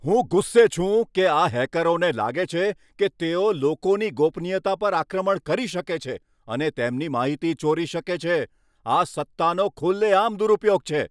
હું ગુસ્સે છું કે આ હેકરોને લાગે છે કે તેઓ લોકોની ગોપનીયતા પર આક્રમણ કરી શકે છે અને તેમની માહિતી ચોરી શકે છે. આ સત્તાનો ખુલ્લેઆમ દુરુપયોગ છે.